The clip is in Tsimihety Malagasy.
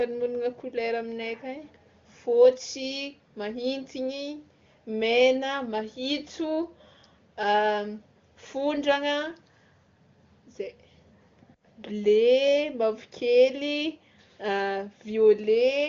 Fanononagna kolera aminay akagny: fôtsy, mahintiny, mena, mahitso, fondragna, zay; bleu, mavokely, violet,